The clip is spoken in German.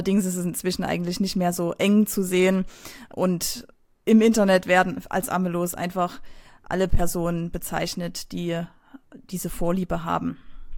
allerdings ist es inzwischen eigentlich nicht mehr so eng zu sehen und im Internet werden als Amelos einfach alle Personen bezeichnet, die diese Vorliebe haben.